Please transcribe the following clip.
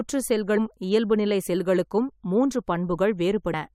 புற்று செல்களுக்கும் இயல்புநிலை செல்களுக்கும் மூன்று பண்புகள் வேறுபடுகின்றன.